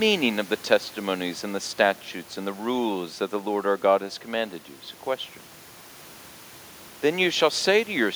meaning of the testimonies and the statutes and the rules that the Lord our God has commanded you? It's a question. Then you shall say to your